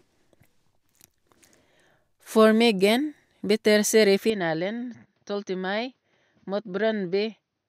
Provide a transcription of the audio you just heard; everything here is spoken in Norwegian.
For Myggen betyr seriefinalen 12. mai mot Brøndby